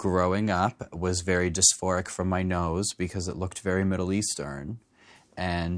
growing up was very dysphoric from my nose because it looked very Middle Eastern. And